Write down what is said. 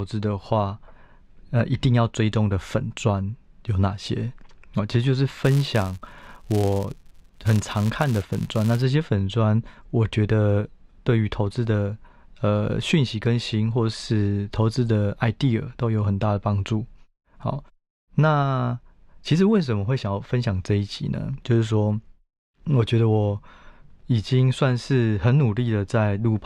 资的话，呃，一定要追踪的粉砖有哪些哦，其实就是分享我很常看的粉砖。那这些粉砖，我觉得对于投资的。呃，讯息更新或是投资的 idea 都有很大的帮助。好，那其实为什么会想要分享这一集呢？就是说，我觉得我已经算是很努力的在录